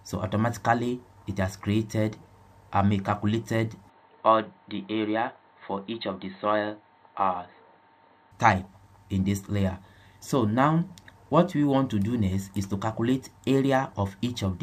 so automatically it has created I mean calculated all the area for each of the soil uh, type in this layer so now what we want to do next is to calculate area of each of